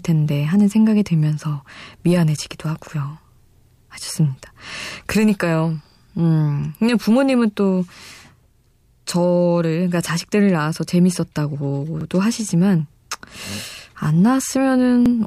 텐데 하는 생각이 들면서 미안해지기도 하고요. 하셨습니다. 그러니까요. 음, 그냥 부모님은 또저 거를 그러니까 자식들을 낳아서 재밌었다고도 하시지만 안 낳았으면은